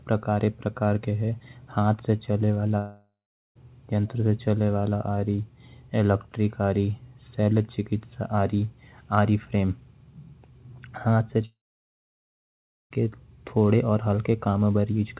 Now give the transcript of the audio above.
प्रकार के आयल। हाथ से चले वाला बिजली से चले वाला आरी। डॉक्टर मन के द्वारा भी आरी के उपयोग करल जायल। ताकी हड्डी ला काट सके उपयोग कोई भी चीज ला कटे में उपयोग